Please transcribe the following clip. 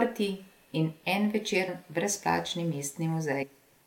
odprti in en večer brezplačni mestni muzeji.